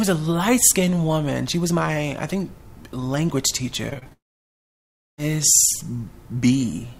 was a light skinned woman. She was my, I think, language teacher, Miss B.